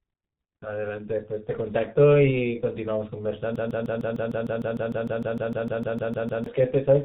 Adelante, pues te contacto y continuamos conversando es que te, ¿sabes